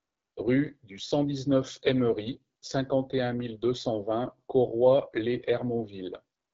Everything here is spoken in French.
Rue du cent dix-neuf Eme Ri, cinquante et un mille deux cent vingt Cauroy-lès-Hermonville